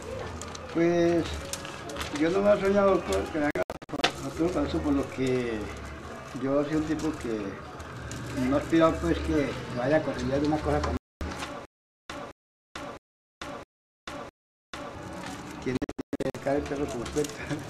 Pues yo no me he soñado que haga otro caso por lo que yo soy un tipo que no espero pues que vaya a conseguir una cosa con Tiene, tiene cada perro como suerte